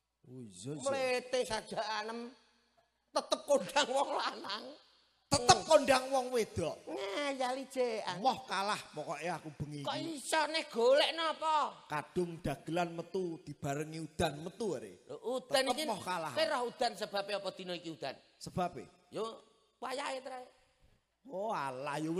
Melete saja anem. Tetep kondang wong lanang. Tetep kondang wong wedok. Ngayali jean. Moh kalah pokoknya aku bengi. Kok iso nih golek napa? Kadung dagelan metu dibarengi udan metu hari. Udan ini. moh kalah. Kira udan sebabnya apa dino iki udan? Sebabnya? Yuk. Payah ya terakhir. Oh ala yuk